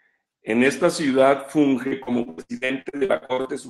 En esta ciudad funge como Presidente de la Corte